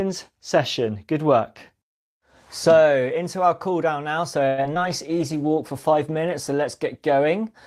session. Good work. So into our cool down now. So a nice easy walk for five minutes. So let's get going.